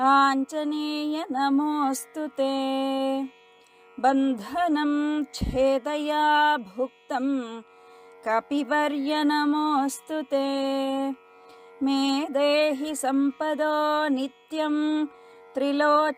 आञ्जनेय नमोऽस्तु ते बन्धनं छेदया भुक्तं कपिवर्य नमोऽस्तु ते मे देहि सम्पदो नित्यं त्रिलोचन